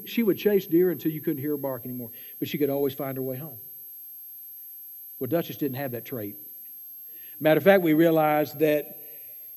she would chase deer until you couldn't hear her bark anymore, but she could always find her way home. Well, Duchess didn't have that trait. Matter of fact, we realized that